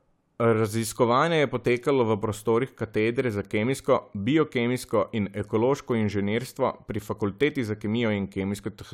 Raziskovanje je potekalo v prostorih katedre za kemijsko, biokemijsko in ekološko inženirstvo pri Fakulteti za kemijo in kemijsko